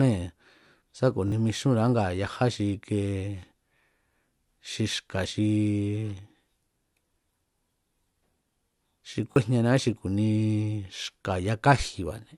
sá ku̱ni mixúnra̱a ngaa̱ yaja xi ikee xi xka̱ xi xi kúéjñaniá xi kuni xka̱ ya kaji̱ba̱ne̱